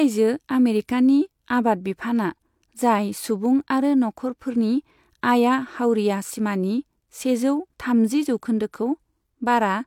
राइजो अमेरिकानि आबाद बिफानआ, जाय सुबुं आरो नखरफोरनि आया हावरिया सिमानि सेजौ थामजि जौखोन्दोखौ बारा,